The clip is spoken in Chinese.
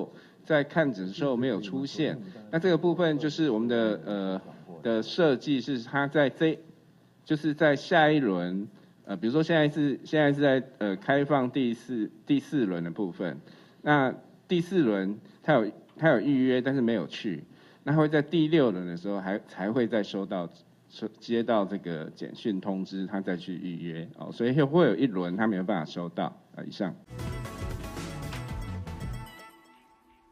在看诊的时候没有出现。那这个部分就是我们的呃的设计是他在这，就是在下一轮呃，比如说现在是现在是在呃开放第四第四轮的部分，那第四轮他有。他有预约，但是没有去，那会在第六轮的时候，还才会再收到、收接到这个简讯通知，他再去预约哦，所以会会有一轮他没有办法收到啊，以上。